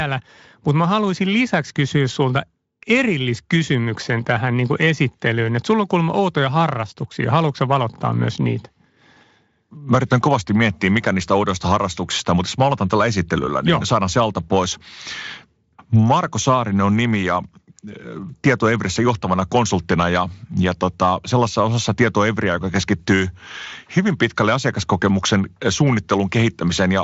vielä. Mutta mä haluaisin lisäksi kysyä sulta erilliskysymyksen tähän niin kuin esittelyyn. Et sulla on kuulemma outoja harrastuksia. Haluatko valottaa myös niitä? Mä yritän kovasti miettiä, mikä niistä uudesta harrastuksista, mutta jos mä aloitan tällä esittelyllä, niin Joo. saadaan se alta pois. Marko Saarinen on nimi ja tietoevrissä johtavana konsulttina ja, ja tota, sellaisessa osassa tietoevriä, joka keskittyy hyvin pitkälle asiakaskokemuksen suunnittelun kehittämiseen ja